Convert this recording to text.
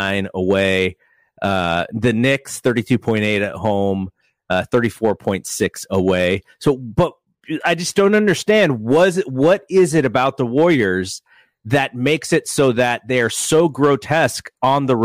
away. Uh, the Knicks 32.8 at home, uh, 34.6 away. So, but I just don't understand. Was it what is it about the Warriors that makes it so that they are so grotesque on the